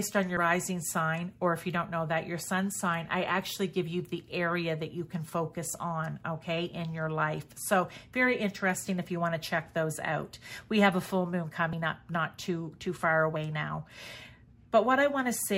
based on your rising sign, or if you don't know that, your sun sign, I actually give you the area that you can focus on, okay, in your life. So very interesting if you want to check those out. We have a full moon coming up not too, too far away now. But what I want to say